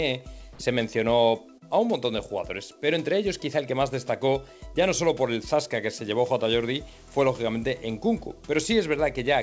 Mané, se mencionó a un montón de jugadores, pero entre ellos quizá el que más destacó, ya no solo por el zasca que se llevó J. Jordi, fue lógicamente Kunku. Pero sí es verdad que ya